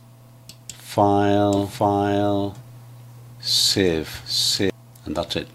file save and that's it